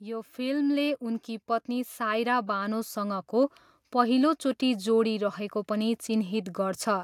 यो फिल्मले उनकी पत्नी सायरा बानोसँगको पहिलोचोटि जोडी रहेको पनि चिह्नित गर्छ।